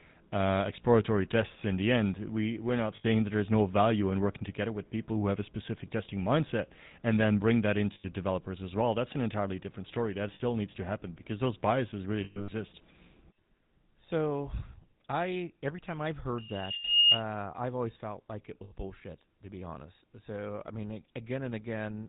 uh, exploratory tests in the end. We, we're not saying that there's no value in working together with people who have a specific testing mindset and then bring that into the developers as well. That's an entirely different story. That still needs to happen because those biases really do exist. So I every time I've heard that, uh, I've always felt like it was bullshit. To be honest, so I mean, again and again,